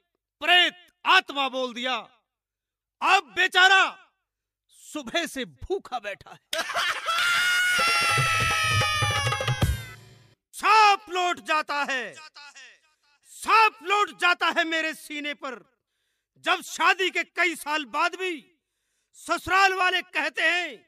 प्रेत आत्मा बोल दिया अब बेचारा सुबह से भूखा बैठा है सांप लौट जाता है सांप लौट जाता है मेरे सीने पर जब शादी के कई साल बाद भी ससुराल वाले कहते हैं